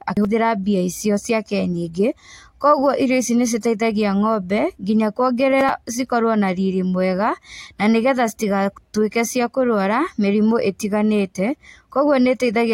akĩhũthĩra mbia icio ciake nyingĩ, koguo irio ici nĩciteithagia ng'ombe nginya kuongerera cikorwo na riri mwega, na nĩgetha citigatuĩke cia kũrwara mĩrimũ ĩtiganaĩte, koguo nĩ ĩteithagia